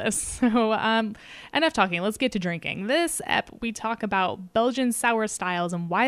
this. So um, enough talking. Let's get to drinking. This ep we talk about Belgian sour styles and why